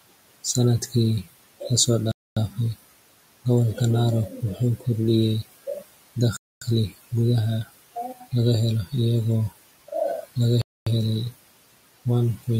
Sanadkii la soo dhaafay, gobolka Narok wuxuu kordhiyay dakhliga gudaha laga helo iyadoo laga helay Ksh one point